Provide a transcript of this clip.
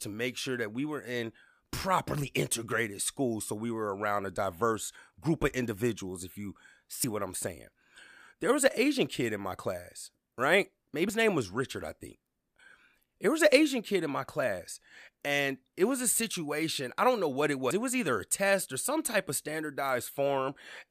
to make sure that we were in properly integrated schools, So we were around a diverse group of individuals, if you see what I'm saying. There was an Asian kid in my class, right? Maybe his name was Richard, I think. There was an Asian kid in my class, and it was a situation. I don't know what it was. It was either a test or some type of standardized form,